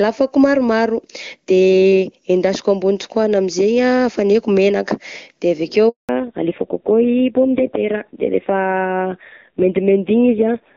maromaro, de endasiko ambony tokoagna amizay ah, afagnaiko menaka, de avy akeo ah alefa akao i pomme de tera de rehefa mendimendy igny izy ah,